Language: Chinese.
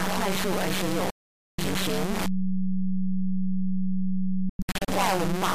快速而且有执行。现在我们把